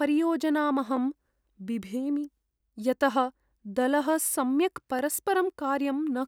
बिभेमि यतः दलः सम्यक् परस्परं कार्यं न